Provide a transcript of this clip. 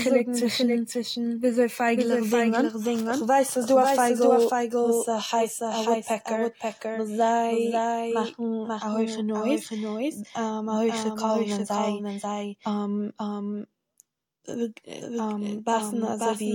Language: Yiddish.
זאגן די חילוק צווישן וויזוי פייגלעך זינגען, כ'ווייס ס'איז דא א פייגל וואס ס'הייסט א וואד-פעקער וואס זיי מאכן א הויכע נויעז ,א הויכע קול ווען זיי ל בייסן